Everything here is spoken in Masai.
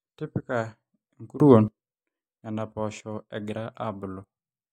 tipika nkuruon nena poosho egira aabulu